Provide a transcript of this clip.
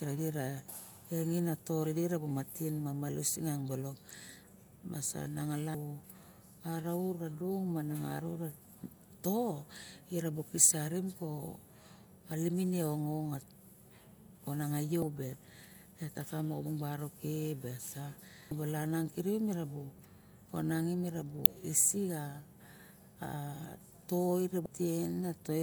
reli rava ingin na tone matien mamalus miang balok ma sa niang na arav abing mar bu kis ari liminie ongongat morang a yo be tata kebe bung barok bala nan kirip mera be ula kam toira bu matien ma toit